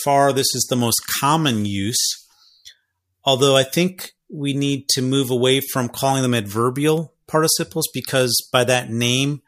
far, this is the most common use, although I think we need to move away from calling them adverbial participles because by that name,